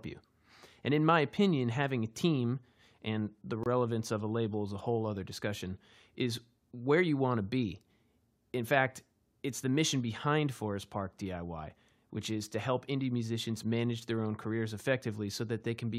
you. And in my opinion, having a team and the relevance of a label is a whole other discussion, is where you want to be. In fact, it's the mission behind Forest Park DIY, which is to help indie musicians manage their own careers effectively so that they can